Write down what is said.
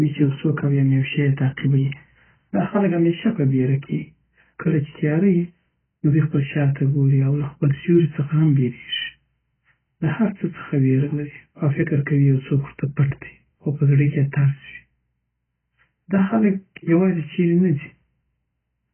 چی یو څوک او یاهم یو شی یی تعقیبوی. دا خلک همیشه په بیره کی وی. کله چی تیاره وی نو دوی خپل شاته ګوری او له خپل سیوری څخه هم بیریږی. د هرڅه څخه ویره لری او فکر کوی یو څوک ورته پټ دی او په زړه کی یی ترس وی. دا خلک یوازی چیری نه ځی